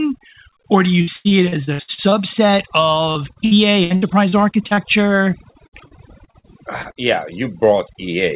Or do you see it as a subset of EA enterprise architecture? Uh, yeah, you brought EA.